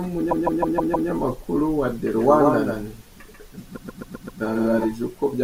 n’umunyamakuru wa The Rwandan yadutangarije uko